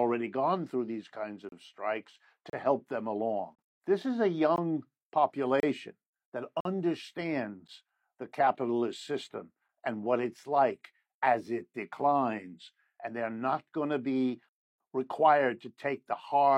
already gone through these kinds of strikes to help them along. This is a young population that understands the capitalist system and what it's like as it declines. And they're not going to be required to take the hard,